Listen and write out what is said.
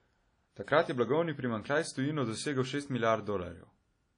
Takrat je blagovni primanjkljaj s tujino dosegel šest milijard dolarjev.